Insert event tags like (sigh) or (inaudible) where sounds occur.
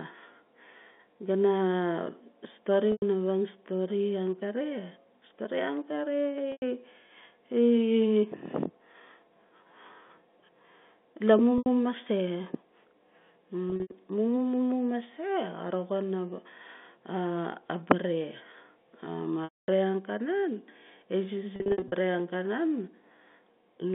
stori wana avang stori ang kaare stori ang kaare i- i la mumu maase (hesitation) mumu mumu mumu mase xa roxin abere abere ang kanaan aizesina bere angkanaan